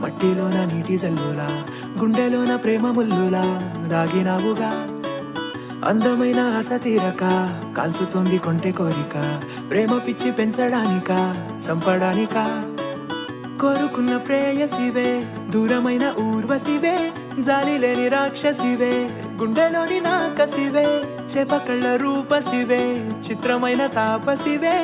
మట్టిలోన నీటి జల్లులా గుండెలోన ప్రేమ ముల్లులా దాగినావుగా అందమైన ఆశ తీరక కాల్చుతోంది కొంటె కోరిక ప్రేమ పిచ్చి పెంచడానిక చంపడానిక కోరుకున్న ప్రేయసివే దూరమైన ఊర్వశివే జాలి లేని రాక్షసివే గుండెలోని నాకసివే కళ్ళ రూపసివే చిత్రమైన తాపసివే